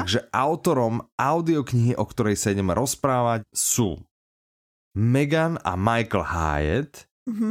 Takže autorom audioknihy, o ktorej sa ideme rozprávať, sú Megan a Michael Hyatt. Mm-hmm.